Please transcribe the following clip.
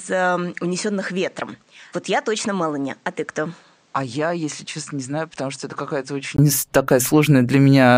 э, эм, унесенных ветром. Вот я точно Мелани, а ты кто? А я, если честно, не знаю, потому что это какая-то очень такая сложная для меня